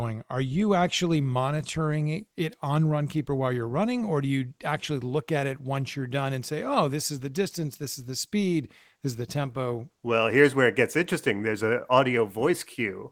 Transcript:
going, are you actually monitoring it on Runkeeper while you're running, or do you actually look at it once you're done and say, "Oh, this is the distance, this is the speed, this is the tempo"? Well, here's where it gets interesting. There's an audio voice cue